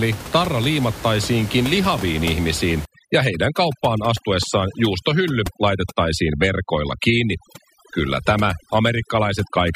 eli tarra liimattaisiinkin lihaviin ihmisiin ja heidän kauppaan astuessaan juustohylly laitettaisiin verkoilla kiinni. Kyllä tämä amerikkalaiset kaikelta